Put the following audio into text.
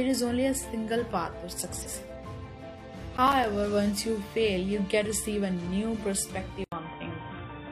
is only a single path to success. However, once you fail, you get receive a new perspective on things.